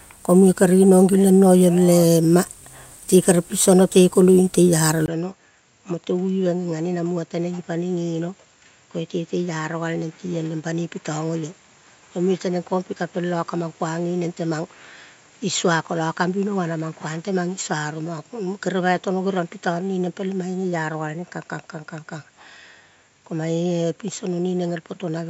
Ko munge kere ginong gilo noio lema te kere piso no te koloiung teiaro le no mo tovive nge ngane na munga teneng ipane ngeno. Koite teiaro galneng tiong neng banoi pitang oio, to munge teneng kong pika peng la kamang kuang nge neng temang isua kola kambinoga namang kuang temang isua. Oro mako kere bai tono geriong pitong ne neng peleng mae ngearo gal neng kangkong konga. Ko mae pinso no neneng el poto nave